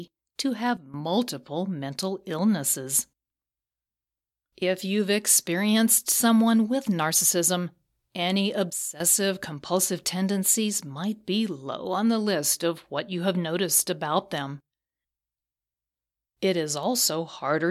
to have multiple mental illnesses. If you've experienced someone with narcissism, any obsessive compulsive tendencies might be low on the list of what you have noticed about them. It is also harder